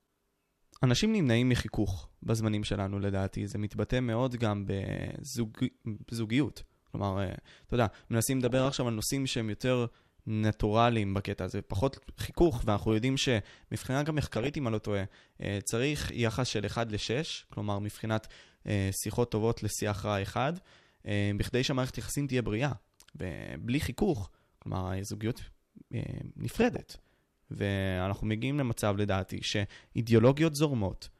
אנשים נמנעים מחיכוך בזמנים שלנו לדעתי, זה מתבטא מאוד גם בזוגיות. בזוג... כלומר, אה, אתה יודע, מנסים לדבר עכשיו על נושאים שהם יותר נטורליים בקטע הזה, פחות חיכוך, ואנחנו יודעים שמבחינה גם מחקרית, אם אני לא טועה, אה, צריך יחס של 1 ל-6, כלומר מבחינת אה, שיחות טובות לשיח רע 1, אה, בכדי שהמערכת יחסים תהיה בריאה, ובלי חיכוך, כלומר הזוגיות נפרדת. ואנחנו מגיעים למצב, לדעתי, שאידיאולוגיות זורמות